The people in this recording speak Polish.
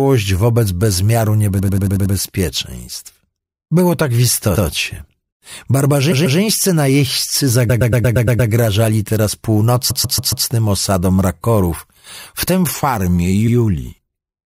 wobec bezmiaru niebezpieczeństw. Było tak w istocie. Barbarzyńscy najeźdźcy zagrażali teraz północnym osadom rakorów, w tym farmie Julii.